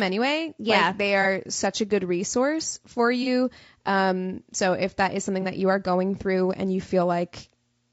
anyway. Yeah. Like, they are such a good resource for you. Um, so if that is something that you are going through and you feel like